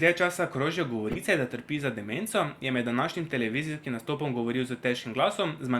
dlje časa krožijo govorice, da trpi za demenco, je med današnjim televizijskim nastopom govoril s težkim glasov,